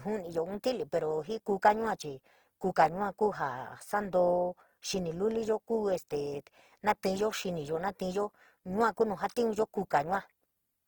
ju´uniyo ntí´li pero jii kuka yua chii koka yua kuujaa santoo xiniluliyo kuu este natííyo xiniyo natííyo yua kuu nuu jatiunyo kuka yua.